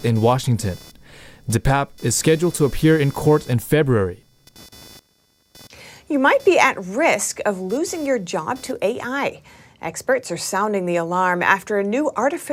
in Washington. DePape is scheduled to appear in court in February. You might be at risk of losing your job to AI. Experts are sounding the alarm after a new artificial